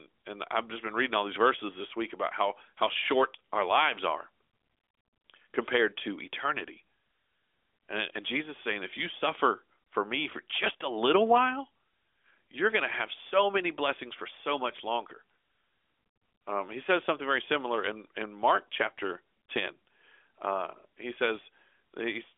and I've just been reading all these verses this week about how how short our lives are compared to eternity. And, and Jesus saying, if you suffer for me for just a little while, you're going to have so many blessings for so much longer. Um, he says something very similar in, in Mark chapter 10. Uh, he says, he's